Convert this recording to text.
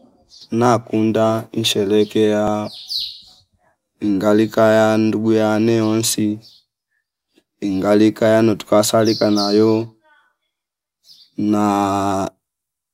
na kunda nsherekea ngali kaya ndungu yane onsi ingali kano tukasalika nayo na